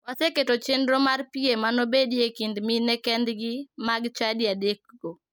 Waseketo chenro mar piem manobedie e kind mine kendgi mag chadi adekgo.